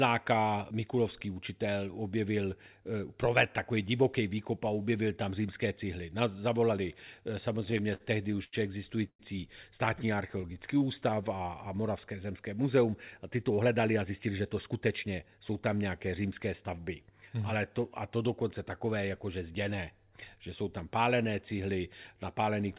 sedláka Mikulovský učitel objevil, eh, proved takový divoký výkop a objevil tam římské cihly. zavolali eh, samozřejmě tehdy už existující státní archeologický ústav a, a Moravské zemské muzeum a ty to ohledali a zjistili, že to skutečně jsou tam nějaké římské stavby. Hmm. Ale to, a to dokonce takové jakože zděné že jsou tam pálené cihly, na pálených